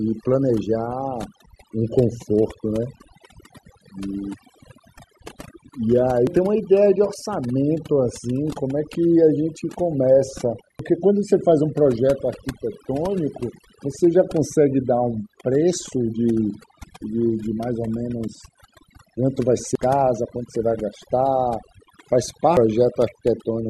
e e planejar um conforto, né? E E aí ter uma ideia de orçamento, assim, como é que a gente começa? Porque quando você faz um projeto arquitetônico, você já consegue dar um preço de, de, de mais ou menos quanto vai ser casa, quanto você vai gastar. Faz parte projeto arquitetônico